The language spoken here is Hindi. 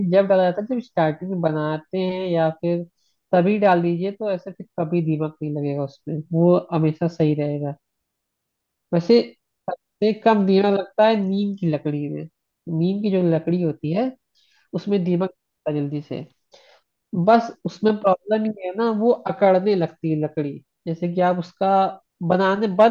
जब डाला जाता है जब स्टार्टिंग में बनाते हैं या फिर तभी डाल दीजिए तो ऐसे फिर कभी दीमक नहीं लगेगा उसमें वो हमेशा सही रहेगा वैसे से कम दीमक लगता है नीम की लकड़ी में नीम की जो लकड़ी होती है उसमें दीमक लगता है जल्दी से बस उसमें प्रॉब्लम ये है ना वो अकड़ने लगती है लकड़ी जैसे कि आप उसका बनाने बन